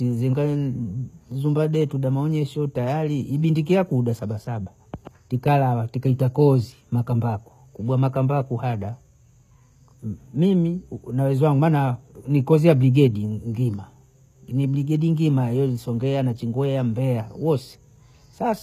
tizinga yi- zunga getu dama unyesho tayari ibindike kuda sabasaba, tikalala tikaita kozi makambako kubwa makambako haba, mimi na wezwangu maana ni kozi ya brigedi ngima, imebrigedi ngima yeni songea nachingwea Mbeya wose, sasa